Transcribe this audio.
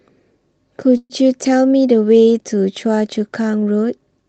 Could YOU Tell Me The Way to Choa Chu Kang Road